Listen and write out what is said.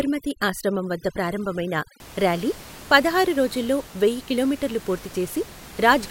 సబర్మతి ఆశ్రమం వద్ద ప్రారంభమైన ర్యాలీ పదహారు రోజుల్లో వెయ్య కిలోమీటర్లు పూర్తి చేసి రాజఘాట్